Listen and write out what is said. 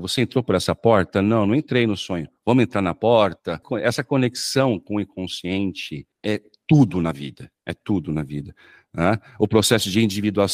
você entrou por essa porta? Não, não entrei no sonho. Vamos entrar na porta? Essa conexão com o inconsciente é tudo na vida, é tudo na vida. Né? O processo de individuação,